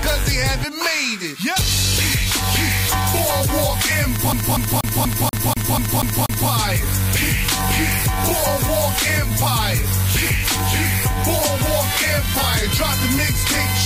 because they haven't made it. Yep. Boardwalk Empire. Boardwalk Empire. Boardwalk empire. Drop the mixtape,